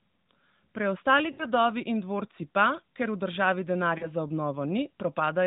Preostali gradovi in dvorci pa, ker v državi denarja za obnovo ni, propadajo